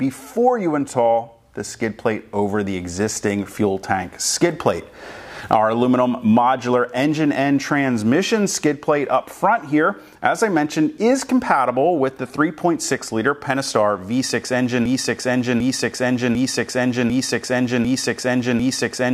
before you install the skid plate over the existing fuel tank skid plate. Our aluminum modular engine and transmission skid plate up front here, as I mentioned, is compatible with the 3.6 liter Pentastar V6 engine. e-torque